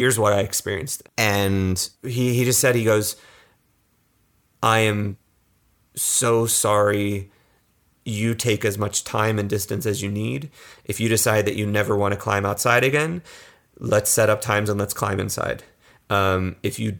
here's what I experienced. And he, he just said, He goes, I am so sorry you take as much time and distance as you need. If you decide that you never want to climb outside again, let's set up times and let's climb inside. Um, if you